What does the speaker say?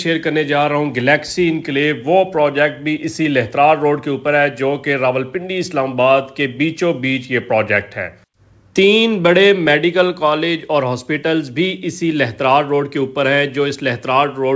share करने जा रहा हूँ गलेक्सी इनकलेव वो प्रोजेक्ट भी इसी लहतरार रोड के ऊपर है जो कि रावलपिंडी इस्लामाबाद के बीचों बीच ये प्रोजेक्ट है तीन बड़े मेडिकल कॉलेज और हॉस्पिटल्स भी इसी लहतरार रोड के ऊपर हैं जो इस लहतरार रोड